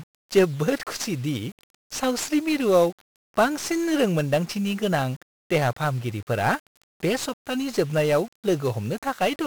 जोबोद खुसि दि सावस्रि मिरुआव बांसिन रों-मोनदांथि गोनां देहा-फाहामगिरिफोरा बे सप्तानि जोबनायाव लोगो हमनो थाखाय